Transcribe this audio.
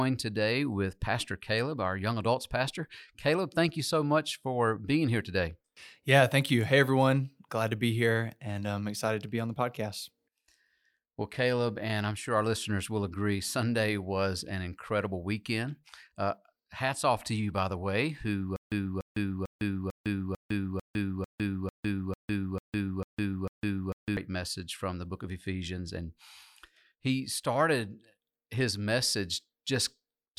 today with Pastor Caleb, our young adults pastor. Caleb, thank you so much for being here today. Yeah, thank you. Hey everyone, glad to be here and I'm excited to be on the podcast. Well, Caleb, and I'm sure our listeners will agree, Sunday was an incredible weekend. Uh, hats off to you, by the way, who great message from the book of Ephesians. And he started his message just